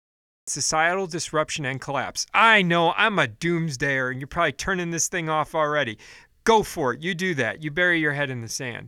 Warning Societal Disruption and Collapse. I know I'm a doomsdayer, and you're probably turning this thing off already. Go for it. You do that. You bury your head in the sand.